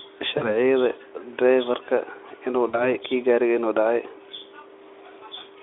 sharciyada inaay daceen